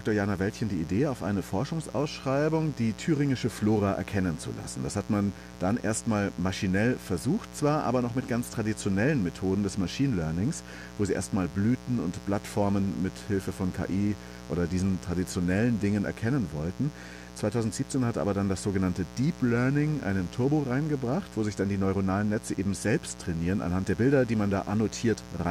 Dr. Jana Wäldchen die Idee, auf eine Forschungsausschreibung die thüringische Flora erkennen zu lassen. Das hat man dann erstmal maschinell versucht, zwar aber noch mit ganz traditionellen Methoden des Machine Learnings, wo sie erstmal Blüten und Blattformen mit Hilfe von KI oder diesen traditionellen Dingen erkennen wollten. 2017 hat aber dann das sogenannte Deep Learning einen Turbo reingebracht, wo sich dann die neuronalen Netze eben selbst trainieren anhand der Bilder Bilder, die man da annotiert